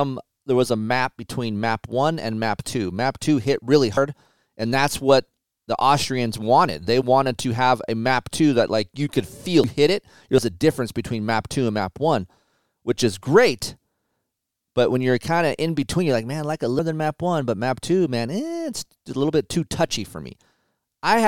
some there was a map between map one and map two. Map two hit really hard, and that's what the Austrians wanted. They wanted to have a map two that like you could feel hit it, you're is a difference between map two and map one, which is great. But when you're kind of in between, you're like, man, I like a little than map one, but map two, man, eh, it's a little bit too touchy for me. I